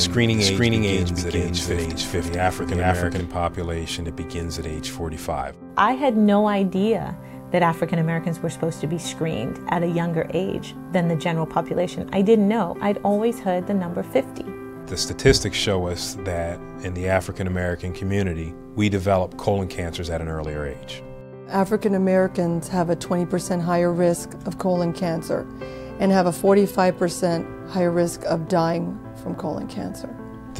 the screening age begins at age 50. For the African American population, it begins at age 45. I had no idea that African Americans were supposed to be screened at a younger age than the general population. I didn't know. I'd always heard the number 50. The statistics show us that in the African American community, we develop colon cancers at an earlier age. African Americans have a 20% higher risk of colon cancer and have a 45% higher risk of dying from colon cancer.